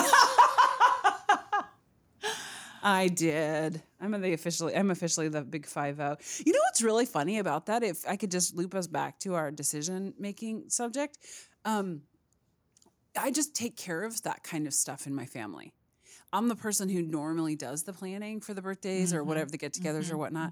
I did. I'm the officially. I'm officially the big five zero. You know what's really funny about that? If I could just loop us back to our decision making subject, um, I just take care of that kind of stuff in my family. I'm the person who normally does the planning for the birthdays mm-hmm. or whatever the get-togethers mm-hmm. or whatnot,